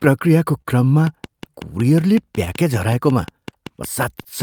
प्रक्रियाको क्रममा कुरियरले प्याकेज हराएकोमा म साँच्चै